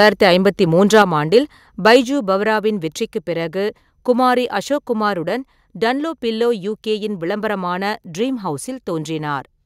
தொள்ளாயிரத்து ஐம்பத்தி மூன்றாம் ஆண்டில், பைஜு பாவ்ராவின் வெற்றிக்குப் பிறகு, குமாரி அசோக் குமாருடன் டன்லோபில்லோ யு.கே.யின் விளம்பரமான ட்ரீம் ஹவுஸில் தோன்றினார்.